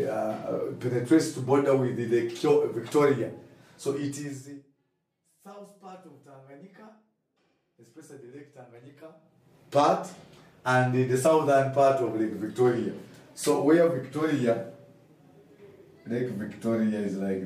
uh, uh, penetrates to border with the Victoria. So it is the south part of Tanganyika, especially the Lake Tanganyika part, and the southern part of Lake Victoria. So where Victoria, Lake Victoria is like